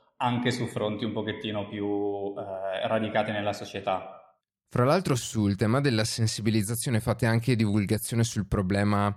anche su fronti un pochettino più eh, radicati nella società. Fra l'altro sul tema della sensibilizzazione fate anche divulgazione sul problema